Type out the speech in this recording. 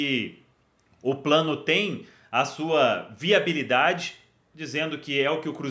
que o plano tem a sua viabilidade, dizendo que é o que o